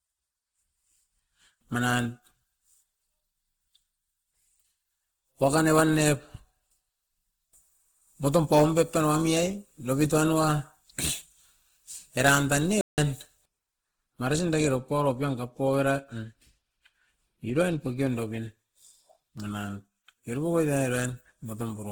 manan wakan ni wan ne motom paun pep tan wam miwai novit uan wa eran tan ne uruain marasin dake rop paup kapiop era. Uruain poki ando pin manan aveu adoiran motom puruan.